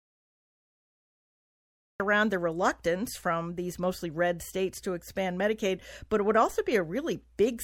around the reluctance from these mostly red states to expand Medicaid, but it would also be a really big